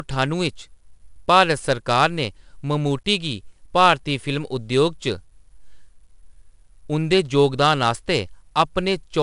ठानुएं च, भारत सरकार ने ममूटी गी भारती फिल्म उद्योग च उंʼदे जोगदान आस्तै अपने